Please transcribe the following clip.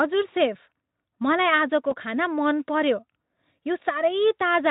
हजुर, सेफ, मलाई आजको खाना मनपऱ्यो। यो साह्रै ताजा